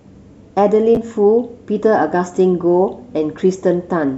Adeline Foo Peter Augustine Goh and Kirsten Tan